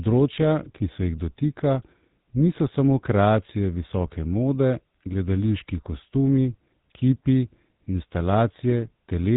Področja, ki se jih dotika, niso samo kreacije visoke mode, gledališki kostumi, kipi, instalacije,